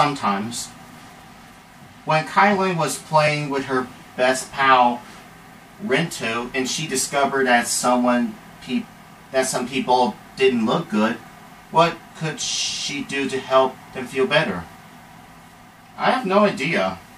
Sometimes. When Kylie was playing with her best pal, Rento, and she discovered that someone that some people didn't look good, what could she do to help them feel better? I have no idea.